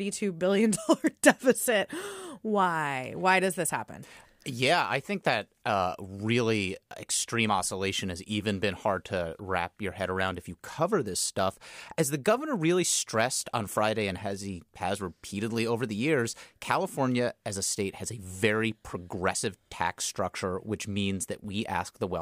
$32 billion deficit. Why? Why does this happen? Yeah, I think that uh, really extreme oscillation has even been hard to wrap your head around if you cover this stuff. As the governor really stressed on Friday and has he has repeatedly over the years, California as a state has a very progressive tax structure, which means that we ask the